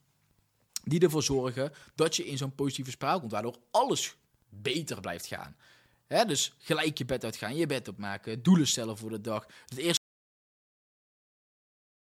die ervoor zorgen dat je in zo'n positieve spraal komt, waardoor alles beter blijft gaan. dus gelijk je bed uitgaan, je bed opmaken, doelen stellen voor de dag. Het eerste